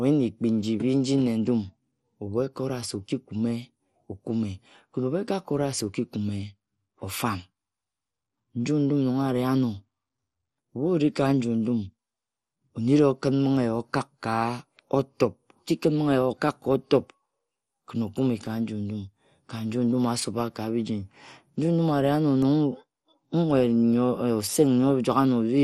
oyen ekpin nji nnendum. Ebhu ekot wa se okikume, okume Kin ebhu eka-kot wa se okikume fam. Nju-ndum nong an ano, ebhu ori ka nju-ndam, okin mbinghe eya okak ka otop, okickin mbinghe eya okak ka оtop kin okumme ka nju-ndum ka nju-ndum azuka ke biji. Nju-ndun ari ano nong nwet nyi aseng nye ojagano